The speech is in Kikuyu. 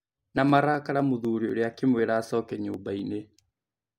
Na marakara mũthuri ũrĩa akĩmwĩra acoke nyũmbainĩ.